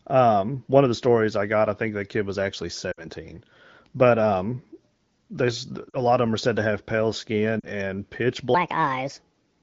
Um, one of the stories I got, I think the kid was actually seventeen, but um, there's lot of them are said to have pale skin and pitch black eyes,